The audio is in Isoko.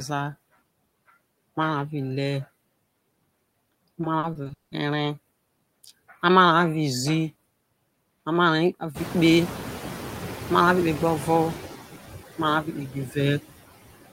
ezeza amara avo ihre amara avo erre amara avo izii amara avo ikpe amara avo ikpe gbo ovo amara avo ikpe gbo ivi